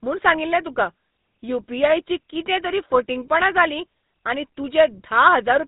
म्हूण सांगिल्लें तुका. यू.पी.आय. ची कितें तरी फटींगपणां जालीं आनी तुजें धा हजार